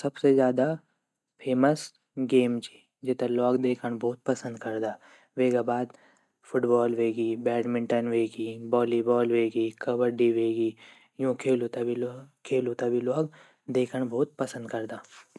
सबसे ज़्यादा famous game ची वेते ल्वोग देखंड भोत पसंद करदा वेगा बाद फुटबॉल वेगी बबैडमिंटन वेगी वॉलीबाल वेगी कब्बडी वेगी यू खेलू ते भी लवोग देखंड भोत पसंद करदा।